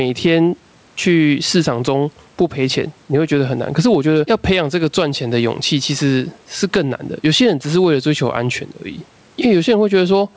每天去市场中不赔钱，你会觉得很难。可是我觉得要培养这个赚钱的勇气，其实是更难的。有些人只是为了追求安全而已，因为有些人会觉得说